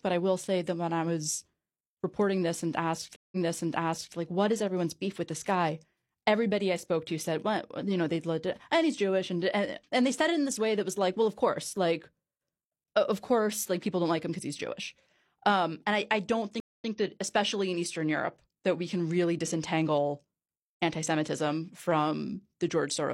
but I will say that when I was reporting this and asked, like, what is everyone's beef with this guy? everybody I spoke to said, well, you know, they'd loved and he's Jewish, and, and and they said it in this way that was like, well, of course, like, of course, like people don't like him because he's Jewish, um, and I, I don't think that, especially in Eastern Europe, that we can really disentangle anti-Semitism from the George Soros